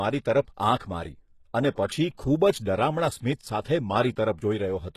મારી તરફ આંખ મારી અને પછી ખૂબ જ ડરામણા સ્મિત સાથે મારી તરફ જોઈ રહ્યો હતો.